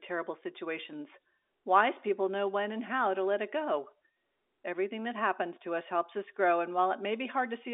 terrible situations. Wise people know when and how to let it go. Everything that happens to us helps us grow, and while it may be hard to see